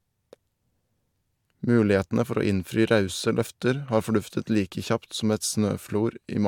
Mulighetene for å innfri rause løfter har forduftet like kjapt som et snøflor i